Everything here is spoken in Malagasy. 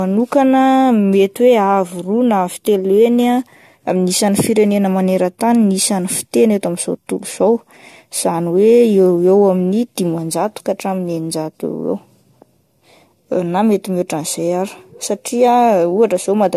manokana mety hoe avo roa na avo telo heny ah amin'ny isan'ny firenena maneran-tany ny isan'ny fiteny eto amin'izao tontolo izao izany hoe eo eo amin'ny dimanjato ka hatramin'ny eninjato eo eo na mety mihoatra an'izay ary satria ohatra zao